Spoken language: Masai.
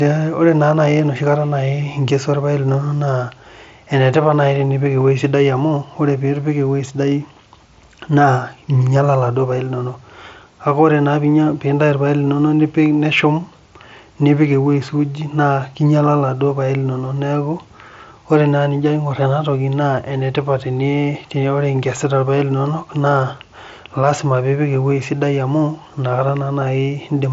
na enoshi kata inkesua irpaek linonok na enikash enipik ewoi sidai amu minyala laduo paek linonok kake ore pintau irpaek linonok nipik ewoi suuji na kinyala kulo paek linonok neaku ore enijo aingu enatoki na lasima pipik ewoi sidai